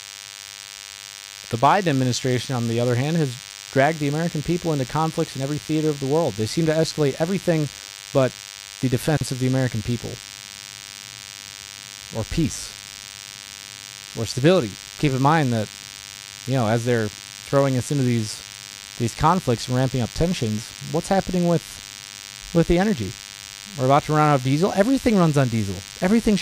The Biden administration, on the other hand, has dragged the American people into conflicts in every theater of the world. They seem to escalate everything but the defense of the American people or peace or stability. Keep in mind that, you know, as they're throwing us into these these conflicts and ramping up tensions, what's happening with with the energy? We're about to run out of diesel. Everything runs on diesel. Everything